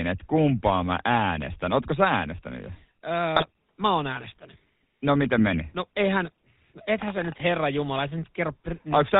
että kumpaa mä äänestän. Ootko sä äänestänyt jo? Öö, mä oon äänestänyt. No miten meni? No eihän, No ethän se nyt Herra Jumala, et sä nyt kerro... Onko Onko se